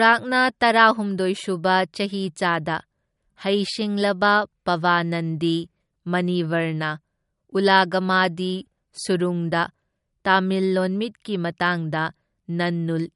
ꯆꯥꯎꯔꯥꯛꯅ ꯇꯔꯥꯍꯨꯝꯗꯣꯢ ꯁꯨꯕ ꯆꯍꯤꯆꯥꯗ ꯍꯩ ꯁꯤꯡꯂꯕ ꯄꯕꯅꯟꯗꯤ ꯃꯨꯅꯤꯕꯔꯅ ꯎꯂꯒꯃꯗꯤ ꯁꯨꯔꯨꯡꯗ ꯇꯥꯃꯤꯜ ꯂꯣꯟꯃꯤꯠꯀꯤ ꯃꯇꯥꯡꯗ ꯅꯟꯅꯨꯜ